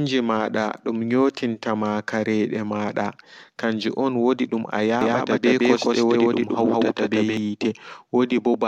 Injimada dum nyotintama karede mada kanju on wodi dum ayaɓata ɓe kosde wodi dum hautata ɓe yiite wodiɓo